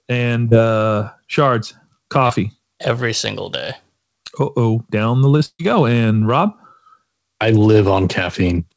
and uh shards coffee every single day. Oh, oh, down the list we go. And Rob, I live on caffeine.